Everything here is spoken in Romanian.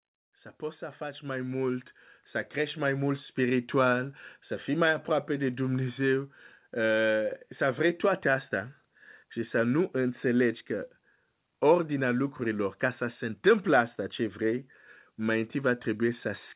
să poți să faci mai mult, să crești mai mult spiritual, să fii mai aproape de Dumnezeu, uh, să vrei toate astea și să nu înțelegi că ordinea lucrurilor, ca să se întâmple asta ce vrei, mai întâi va trebui să